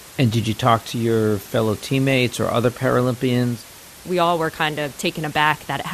And did you talk to your fellow teammates or other Paralympians? We all were kind of taken aback that it